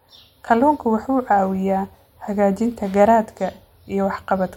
Kalluunku wuxuu caawiyaa hagaajinta garaadka iyo waxqabadka.